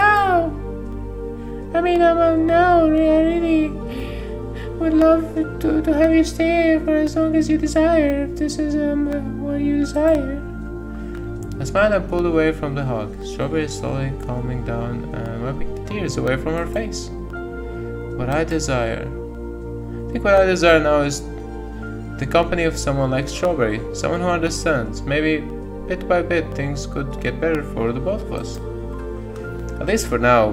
No! I mean, I'm a no, I really would love to, to have you stay for as long as you desire, if this is um, what you desire. I smiled and pulled away from the hug, Strawberry slowly calming down and wiping the tears away from her face. What I desire. I think what I desire now is the company of someone like Strawberry, someone who understands, maybe Bit by bit, things could get better for the both of us. At least for now,